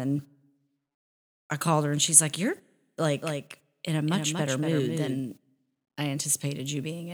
and I called her and she's like, "You're like in a much better mood than I anticipated you being